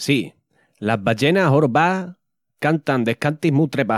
Sí, las ballenas jorobás cantan descantis mu trebajaus.